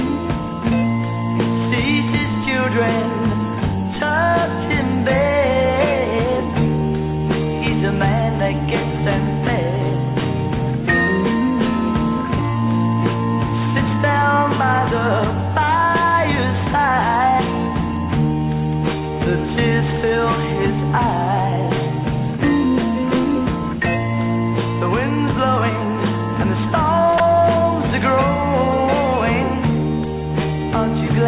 Sees his children tucked in bed. He's a man that gets and fed. Sits down by the fireside. The tears fill his eyes.